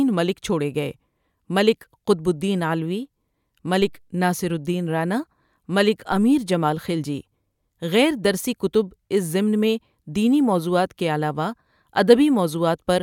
مَلِک چھوڑے گئے Malik Qutbuddin Alvi, Malik Nasiruddin Rana, Malik Amir Jamal Khalji غیر درسی کتب اس ضمن میں دینی موضوعات کے علاوہ ادبی موضوعات پر